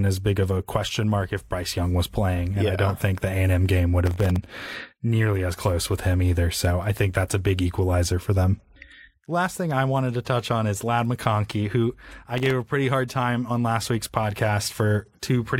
as big of a question mark if Bryce Young was playing, and yeah. I don't think the A and M game would have been nearly as close with him either. So I think that's a big equalizer for them. Last thing I wanted to touch on is Ladd McConkey, who I gave a pretty hard time on last week's podcast for two pretty